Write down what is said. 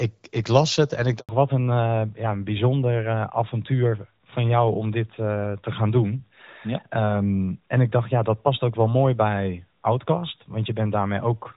ik, ik las het en ik dacht, wat een, eh, ja, een bijzonder eh, avontuur van jou om dit eh, te gaan doen. Ja. Ehm, en ik dacht, ja, dat past ook wel mooi bij Outcast. Want je bent daarmee ook